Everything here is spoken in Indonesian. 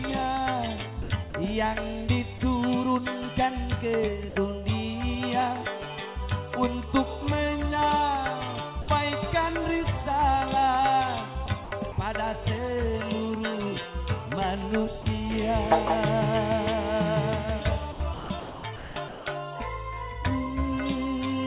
yang ditutup turunkan ke dunia untuk menyampaikan risalah pada seluruh manusia.